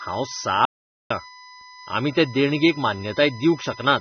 हांव साप ! आमी ते देणगेक मान्यताय दिवंक शकनात.